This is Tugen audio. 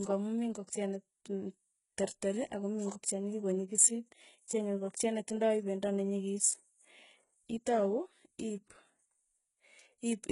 ng. amu mi ngokchie net terter ako mii ngokchiee nekikonyikisit, ichenge ngokchiee netindoi pendo nechikis, itau iip iip